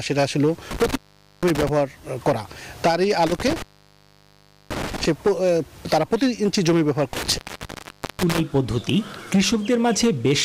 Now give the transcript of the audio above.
সেটা ছিল ব্যবহার করা তারই সে তারা প্রতি ইঞ্চি জমি ব্যবহার এই পদ্ধতি কৃষকদের মাঝে বেশ